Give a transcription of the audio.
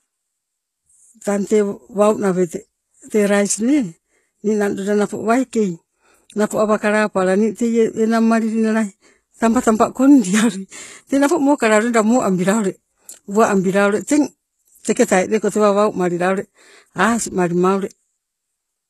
tang tee wau nawete tee lais nee ninang loida waikei napo awa kalapala nii teie enang maili nalai tamba tamba kondialui, teng napo mokala loida mo abila ule uwa abila ule teng teketai leko tewa waumalila ule aasimalima ule